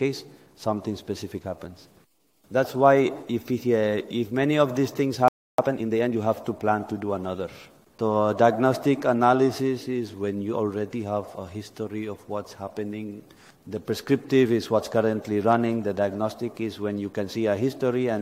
case something specific happens. That's why if, it, uh, if many of these things happen, in the end, you have to plan to do another. So diagnostic analysis is when you already have a history of what's happening the prescriptive is what's currently running. The diagnostic is when you can see a history and